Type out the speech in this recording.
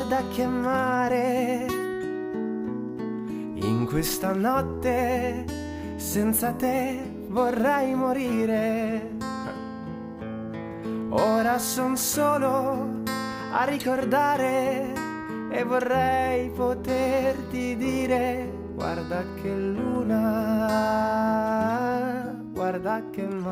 che mare. In questa notte senza te vorrei morire. Ora son solo a ricordare e vorrei poterti dire guarda che luna, guarda che